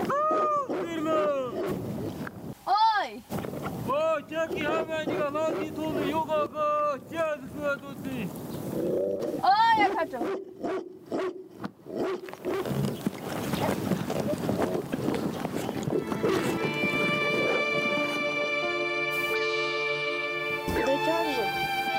Oy. Oy, çeki hemen ya lan git onu yoga ka. Çek kuya tutsi. Oy, kaçın.